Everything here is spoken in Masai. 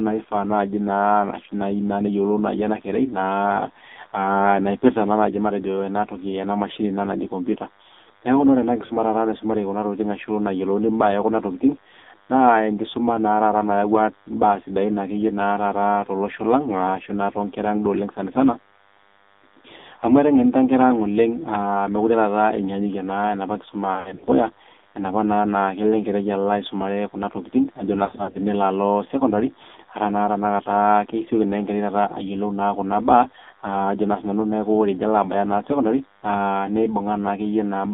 naifaa nai peyiolou enakerai naipirta na enamashini naji nkomputa neaku ore ore enakisuma nayiolouni kunatokitin na enkisuma nayau mbaa sidain tolosho lang amu etengena nkera aang oleng melure enyanyikie enaapa kisuka edukuya mekute etiu anaa enaapa kisuma edukuya kunatokitin kesioki enkerai ayiolou kunabaa